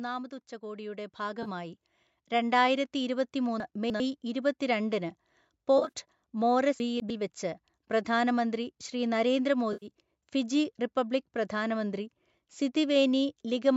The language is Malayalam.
മൂന്നാമത് ഉച്ചകോടിയുടെ ഭാഗമായി രണ്ടായിരത്തിഇരുപത്തിമൂന്ന് മെയ് ഇരുപത്തിരണ്ടിന് പോർട്ട് മോറെസ്ബിയിൽ വെച്ച് പ്രധാനമന്ത്രി ശ്രീ നരേന്ദ്ര മോദി ഫിജി റിപ്പബ്ലിക് പ്രധാനമന്ത്രി സിതിവേനി